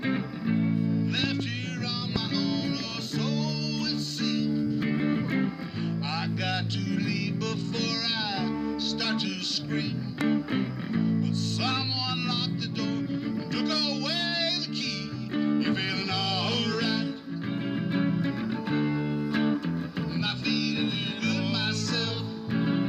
been. Left here on my own, or so it seems. I got to leave before I scream.